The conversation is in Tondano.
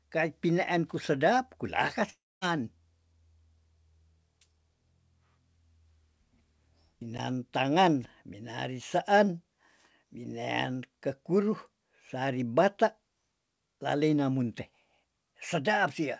kaipineen ku sedap kulah kasih kuman, minantangan, minarisaan, mineankekuru, saribata, laleina munte sedap sia.